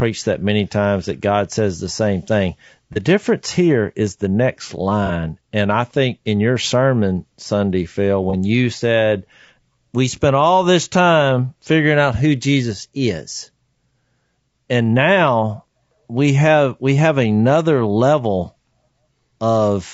preached that many times that God says the same thing. The difference here is the next line. And I think in your sermon Sunday, Phil, when you said, We spent all this time figuring out who Jesus is. And now we have we have another level of